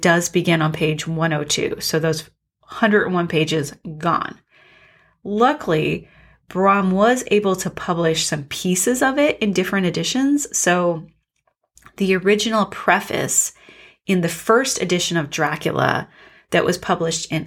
does begin on page 102. So those 101 pages gone. Luckily, Bram was able to publish some pieces of it in different editions. So the original preface in the first edition of Dracula that was published in